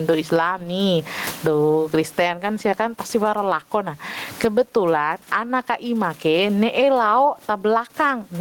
dou islam ni dou kristen kan sia kan pasi wara lako na kebetulan ana ka ima ke ne'e lao ta blakang